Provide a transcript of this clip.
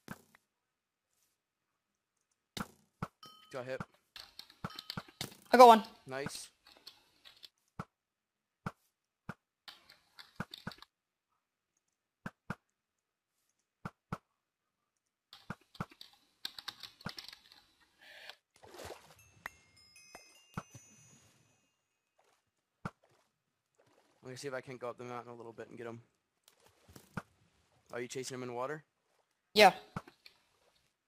Got hit. I got one. Nice. see if I can go up the mountain a little bit and get him. Are you chasing him in water? Yeah.